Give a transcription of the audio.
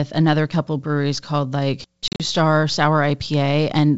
another couple breweries called like Two Star Sour IPA and